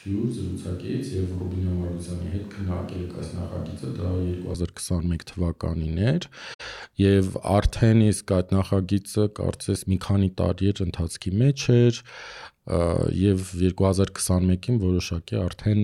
հյուր զրուցակից եւ Ռուբինա Մարգոսյանի հետ քննարկել եք այս նախագիծը, դա 2021 թվականին էր եւ արդեն իսկ այդ նախագիծը կարծես մի քանի տարի էր ընթացքի մեջ էր եւ 2021-ին որոշակի արդեն